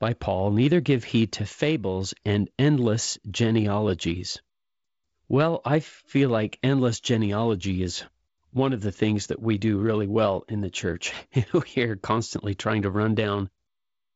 by Paul neither give heed to fables and endless genealogies. Well, I feel like endless genealogy is one of the things that we do really well in the church. we are constantly trying to run down